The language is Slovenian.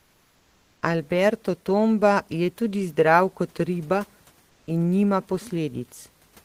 Alberto Tomba je tudi zdrav kot riba in nima posledic.